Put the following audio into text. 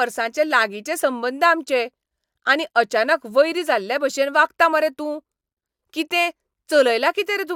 वर्सांचे लागिंचे संबंद आमचे. आनी अचानक वैरी जाल्लेभाशेन वागता मरे तूं? कितें, चलयलां कितें रे